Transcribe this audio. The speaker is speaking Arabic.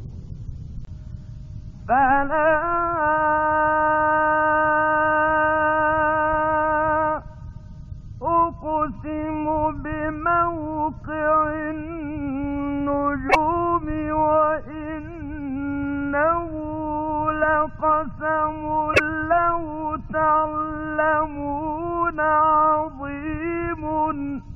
فلا تعلمون عظيم